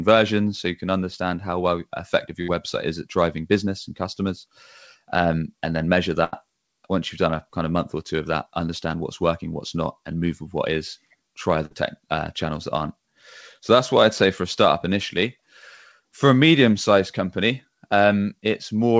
conversions, so you can understand how well effective your website is at driving business and customers um, and then measure that once you've done a kind of month or two of that understand what's working what's not and move with what is try the tech uh, channels that aren't so that's what i'd say for a startup initially for a medium-sized company um, it's more